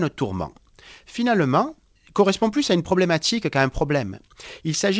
tourments, finalement, correspond plus à une problématique qu'à un problème. Il s'agit